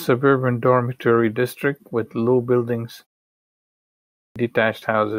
suburban dormitory district with low buildings, detached houses.